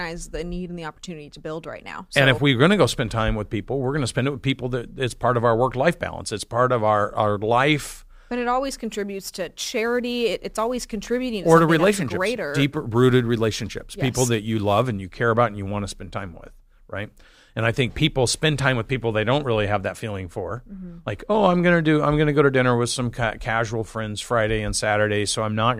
recognize the need and the opportunity to build right now. So. And if we're going to go spend time with people, we're going to spend it with people that it's part of our work life balance. It's part of our our life. But it always contributes to charity. It, it's always contributing to or to relationships, greater, deeper rooted relationships, yes. people that you love and you care about and you want to spend time with, right? And I think people spend time with people they don't really have that feeling for. Mm-hmm. Like, oh, I'm going to do, I'm going to go to dinner with some ca- casual friends Friday and Saturday. So I'm not going